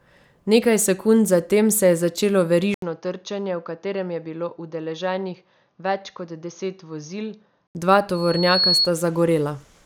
Nekaj sekund zatem se je začelo verižno trčenje, v katerem je bilo udeleženih več kot deset vozil, dva tovornjaka sta zagorela.